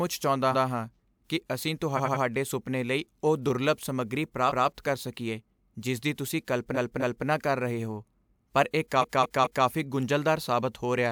ਚਾਹੁੰਦਾ ਹਾਂ ਕਿ ਅਸੀਂ ਤੁਹਾਡੇ ਸੁਪਨੇ ਲਈ ਉਹ ਦੁਰਲੱਭ ਸਮੱਗਰੀ ਪ੍ਰਾਪਤ ਕਰ ਸਕੀਏ ਜਿਸਦੀ ਤੁਸੀਂ ਕਲਪਨਾ ਕਰ ਰਹੇ ਹੋ, ਪਰ ਇਹ ਕਾਫ਼ੀ ਗੁੰਝਲਦਾਰ ਸਾਬਤ ਹੋ ਰਿਹਾ